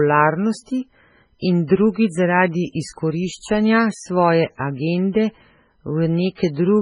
partikularnosti in drugič zaradi izkoriščanja svoje agende v neke druge